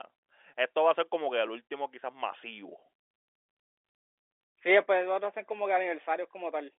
Esto va a ser como que el último, quizás masivo. Sí, después va a ser como que aniversarios como tal.